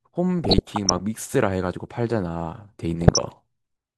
홈 베이킹 막 믹스라 해가지고 팔잖아. 돼 있는 거.